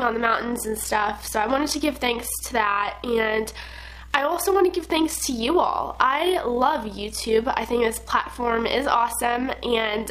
on the mountains and stuff. So I wanted to give thanks to that. And I also want to give thanks to you all. I love YouTube. I think this platform is awesome and